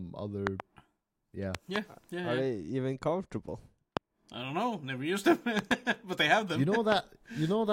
other yeah. Yeah. Yeah. Are yeah. they even comfortable? I don't know. Never used them, but they have them. You know that you know